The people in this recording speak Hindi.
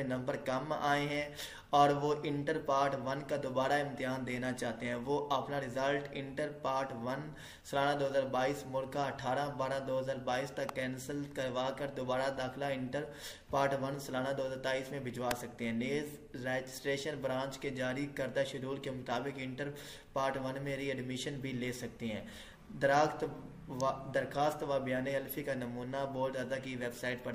नंबर कम आए हैं और वो इंटर पार्ट वन का दोबारा इम्तहान देना चाहते हैं वो अपना रिज़ल्ट इंटर पार्ट वन सालाना 2022 मुर्गा अठारह बारह बाईस तक कैंसिल करवा कर दोबारा दाखिला इंटर पार्ट वन सालाना 2023 में भिजवा सकते हैं नेज रजिस्ट्रेशन ब्रांच के जारी करदा शेड्यूल के मुताबिक इंटर पार्ट वन में री एडमिशन भी ले सकते हैं व दरख्वास्त व बयान अल्फी का नमूना बोर्ड अदा की वेबसाइट पर